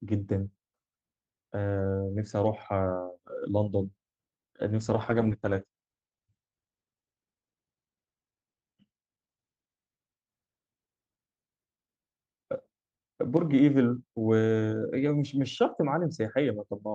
جدا آه، نفسي اروح آه، لندن آه، نفسي اروح حاجه من الثلاثه برج ايفل و هي مش مش شرط معالم سياحيه ما طب ما